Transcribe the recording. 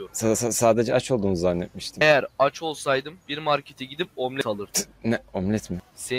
Sa- sa- sadece aç olduğunu zannetmiştim. Eğer aç olsaydım bir markete gidip omlet alırdım. Ne? Omlet mi? Senin